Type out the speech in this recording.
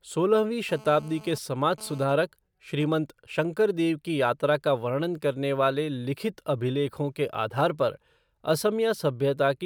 सोलहवीं शताब्दी के समाज सुधारक श्रीमंत शंकरदेव की यात्रा का वर्णन करने वाले लिखित अभिलेखों के आधार पर असमिया सभ्यता की